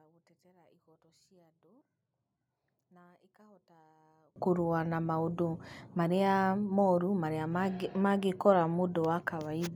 gũtetera ihoto cia andu, na ikahota kũrũa na maũndũ marĩa moru, marĩa mangĩkora mũndũ wa kawaida.